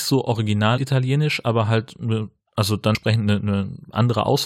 so original italienisch, aber halt ne, also dann entsprechend eine, eine, andere